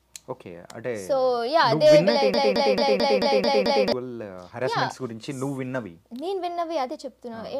Okay అంటే so yeah they like sexual harassments uh, గురించి నువ్వు విన్నవి నేను విన్నవి అదే చెప్తున్నా hmm.